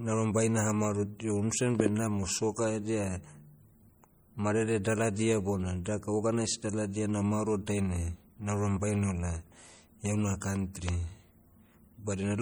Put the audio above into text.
nauram baina hamaorod- io unsen benamo soccer edia, marere daladia bona daka organise daladia na maoro dainai, nauram bainola, heuna kantri. Badina